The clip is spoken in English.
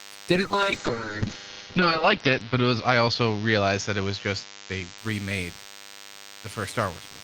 didn't like, or no, I liked it, but it was I also realized that it was just they remade the first Star Wars movie.